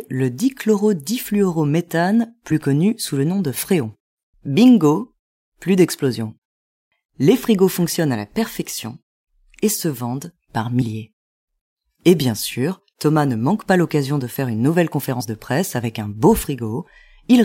le dichlorodifluorométhane, plus connu sous le nom de fréon. Bingo Plus d'explosion. Les frigos fonctionnent à la perfection et se vendent par milliers. Et bien sûr, Thomas ne manque pas l'occasion de faire une nouvelle conférence de presse avec un beau frigo, il